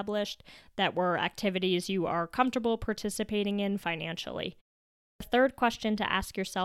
established that were activities you are comfortable participating in financially. third question to ask yourself